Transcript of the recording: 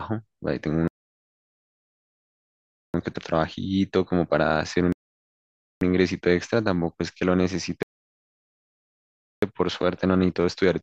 ahí tengo uno que otro trabajito como para hacer un ingresito extra, tampoco es que lo necesite, por suerte no necesito estudiar y